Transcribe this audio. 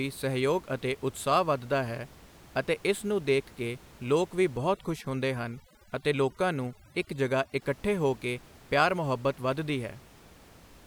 ਵੀ ਸਹਿਯੋਗ ਅਤੇ ਉਤਸ਼ਾਹ ਵੱਧਦਾ ਹੈ ਅਤੇ ਇਸ ਨੂੰ ਦੇਖ ਕੇ ਲੋਕ ਵੀ ਬਹੁਤ ਖੁਸ਼ ਹੁੰਦੇ ਹਨ ਅਤੇ ਲੋਕਾਂ ਨੂੰ ਇੱਕ ਜਗ੍ਹਾ ਇਕੱਠੇ ਹੋ ਕੇ ਪਿਆਰ ਮੁਹੱਬਤ ਵੱਧਦੀ ਹੈ।